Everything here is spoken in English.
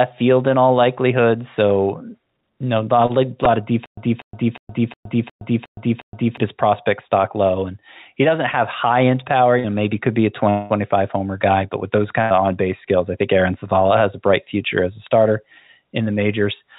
left field in all likelihood. So you know, not a lot of defensive his prospect stock low. And he doesn't have high end power. You know, maybe could be a 20, 25 homer guy, but with those kind of on base skills, I think Aaron Zavala has a bright future as a starter in the majors.